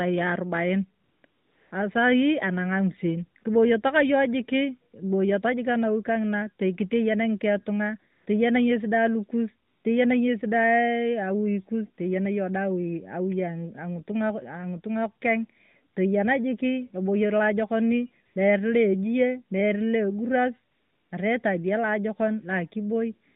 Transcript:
arai arubain asai anang’a amisin kiboyoto ka yong’o jiki, kiboyoto jiki anawoi kang’ina kiteyen ng’ike tong’a teyen ng’esi daai lukusi, teyen ng’esi dai awui kus, teyen yong dai awui ang’itung’a kus aking’itung kech toyene jiki eboyer loajokoni mere loejie mere la eburas arai etabia loajokon la akiboi